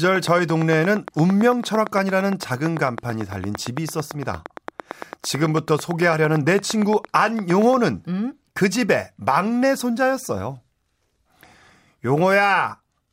저희 동네에는 운명 철학관이라는 작은 간판이 달린 집이 있었습니다. 지금부터 소개하려는 내 친구 안용호는 음? 그 집의 막내 손자였어요. 용호야,